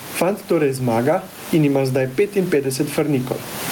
Fant torej zmaga in ima zdaj petinpetdeset frnikol.